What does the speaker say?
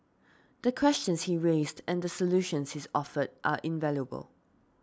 the questions he raised and the solutions he offered are invaluable